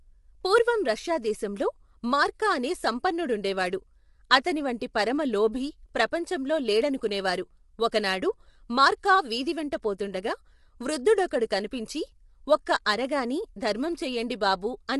పూర్వం రష్యాదేశంలో, మార్కా అనే సంపన్నుడుండేవాడు, అతనివంటి పరమలోభి, ప్రపంచంలో లేడనుకునేవారు, ఒకనాడు, మార్కా వీధివెంట పోతుండగా, వృద్ధుడొకడు కనిపించి, ఒక్క అరగానీ, ధర్మం చెయ్యండి బాబూ,